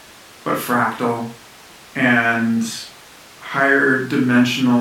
but fractal and higher dimensional